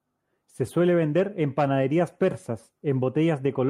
Se suele vender en panaderías persas en botellas de